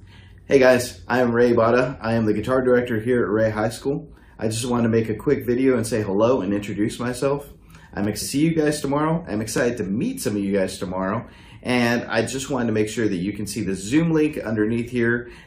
Hey guys, I am Ray Bada. I am the guitar director here at Ray High School. I just want to make a quick video and say hello and introduce myself. I'm excited see you guys tomorrow. I'm excited to meet some of you guys tomorrow. And I just wanted to make sure that you can see the Zoom link underneath here,